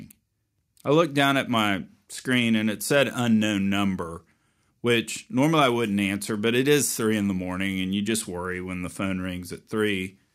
I looked down at my screen and it said unknown number, which normally I wouldn't answer, but it is three in the morning and you just worry when the phone rings at three.